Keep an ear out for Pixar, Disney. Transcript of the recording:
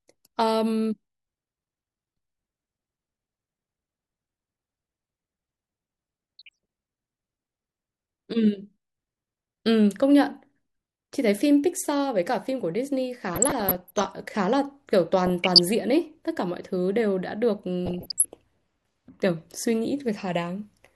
Um, ừ. ừ công nhận Chị thấy phim Pixar với cả phim của Disney khá là tọa, khá là kiểu toàn toàn diện ấy Tất cả mọi thứ đều đã được ừ, kiểu suy nghĩ về thỏa đáng